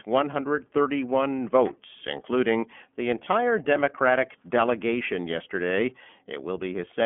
131 votes, including the entire Democratic delegation yesterday. It will be his